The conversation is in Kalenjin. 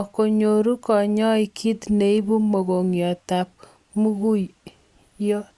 konyoruu kanyoik kiit neibu mogongiat ab mukuyot